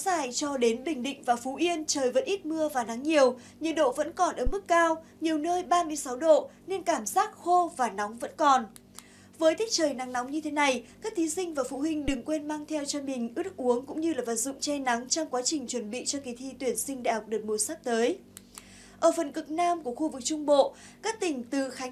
dài cho đến Bình Định và Phú Yên trời vẫn ít mưa và nắng nhiều, nhiệt độ vẫn còn ở mức cao, nhiều nơi 36 độ nên cảm giác khô và nóng vẫn còn. Với tiết trời nắng nóng như thế này, các thí sinh và phụ huynh đừng quên mang theo cho mình ướt uống cũng như là vật dụng che nắng trong quá trình chuẩn bị cho kỳ thi tuyển sinh đại học đợt mùa sắp tới. Ở phần cực nam của khu vực Trung Bộ, các tỉnh từ Khánh